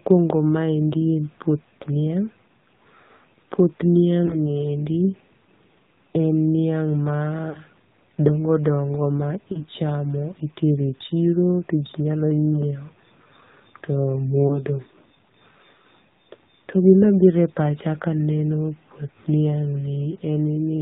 mokuongo ma endi en puoth niang', puoth niang ni eki en niang' ma dongo dongo ma ichamo itero e chiro tio ji nyalo nyieewo to myodo. to gi ma biro e pacha ka eneno en ni